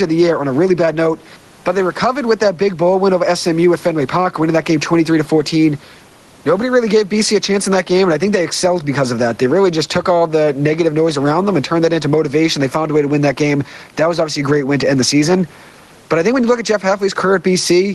the year on a really bad note, but they recovered with that big bowl win over SMU at Fenway Park, winning that game 23 to 14. Nobody really gave BC a chance in that game, and I think they excelled because of that. They really just took all the negative noise around them and turned that into motivation. They found a way to win that game. That was obviously a great win to end the season. But I think when you look at Jeff Hafley's career at BC,